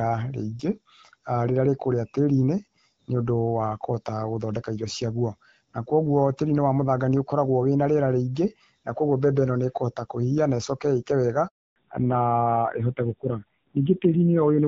rĩingĩ, rĩrĩa rĩkũrĩa tĩri-inĩ nĩ ũndũ wa kũhota gũthondeka irio ciaguo, na kwoguo tĩri-inĩ wa mũthanga nĩ ũkoragwo na rĩera rĩingĩ na kwoguo mbembe ĩno nĩ kũhota kũhihia na ĩcoke ĩke wega na ĩhote gũkũra. Ningĩ tĩri-inĩ o ũyũ nĩ